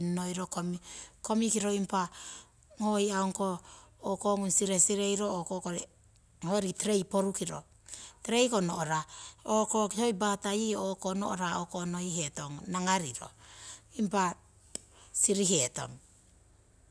noiro komikiro impa ho hiya ongkoh ngung siresireiro hoyori trei. porukiro treiko no'ra o'ko oiri pata no'ra nangariro impa sirihetong.